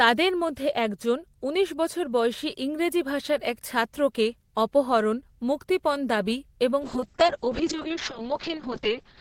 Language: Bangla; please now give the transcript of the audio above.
তাদের মধ্যে একজন ঊনিশ বছর বয়সী ইংরেজি ভাষার এক ছাত্রকে অপহরণ, মুক্তিপণ দাবি এবং হত্যার অভিযোগের সম্মুখীন হতে